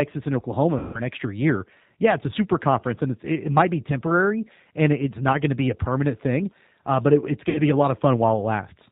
Texas and Oklahoma an extra year, yeah, it's a super conference, and it's it, it might be temporary, and it's not going to be a permanent thing, uh, but it, it's going be a lot of fun while it lasts.